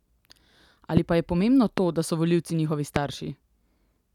Ali pa je pomembno to, da so volivci njihovi starši?